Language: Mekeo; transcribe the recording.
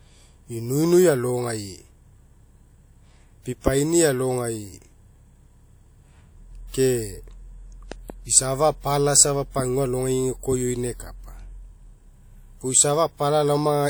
inuinu ealogai pipaini ealogai ke isafa apala laoma aga